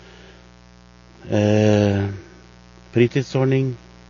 Fritidsordning,